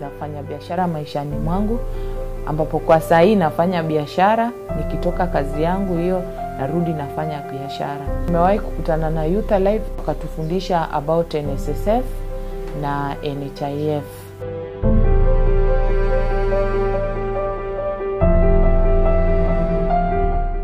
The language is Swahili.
fanya biashara maishani mwangu, ambapo kwa sahii nafanya biashara nikitoka kazi yangu hiyo narudi nafanya biashara. Nimewahi kukutana na Youth Alive wakatufundisha about NSSF na NHIF.